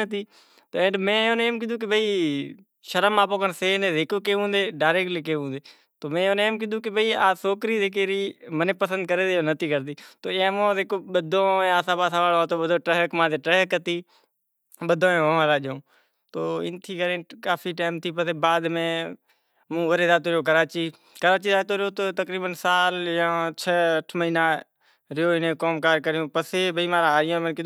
کافی تقریبن